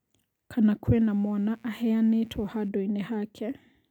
Kana kwĩna mwana aheanĩtwo handũinĩ hake.